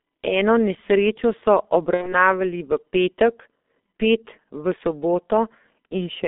Eno nesrečo so obravnavali v petek, pet v soboto in še